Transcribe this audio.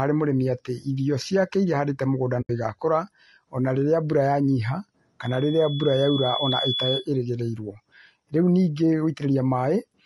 harĩ mũrĩmi atĩ irio ciake iria ahandĩte mũgũnda noigakũra ona rĩrĩa mbura yanyiha kana rĩrĩa mbura yaũra ona ĩtarĩgĩrĩirwo, rĩu nĩngĩ gwĩtĩriria maĩ